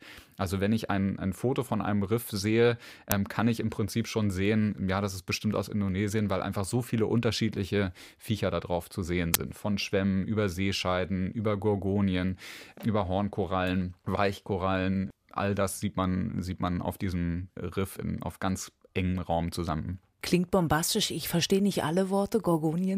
Also wenn ich ein, ein Foto von einem Riff sehe, ähm, kann ich im Prinzip schon sehen, ja, das ist bestimmt aus Indonesien, weil einfach so viele unterschiedliche Viecher da drauf zu sehen sind. Von Schwämmen über Seescheiden, über Gorgonien, über Hornkorallen, Weichkorallen, all das sieht man, sieht man auf diesem Riff in, auf ganz engem Raum zusammen. Klingt bombastisch. Ich verstehe nicht alle Worte. Gorgonien